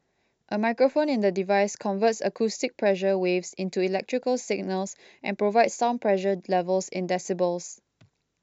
a microphone in the device converts acoustic pressure waves into electrical signals and provides sound pressure levels in decibels